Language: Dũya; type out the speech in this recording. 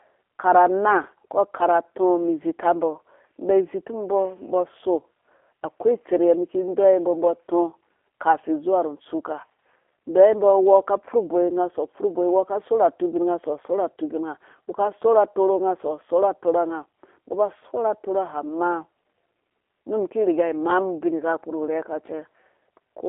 kara anna ko kara atɔɔ mi izita umbɔ inba izi tum mbɔ umbo so akoi itseryɛ umum iki ideyiwe umbɔ umbɔ atɔ̃ kufin zuwa ru untsuka indeyiwe umbɔ uwɔɔ ka ipfurh uboi unga aso apfurh boiɔ uwɔo ka sarh atibin unga aso sor atibinnga uwɔɔ ka isoratorho ungo aso asor atorha nga umbɔ ba sor atorho ha maa nu umum ki riga imaam ubingha kpu ru nrhɛka cɛ ko